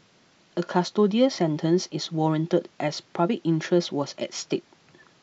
a custodial sentence is warranted as public interest was at stake